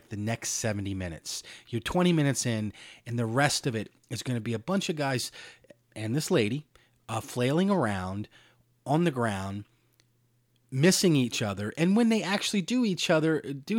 the next 70 minutes. You're 20 minutes in, and the rest of it is going to be a bunch of guys and this lady uh, flailing around on the ground missing each other. And when they actually do each other, do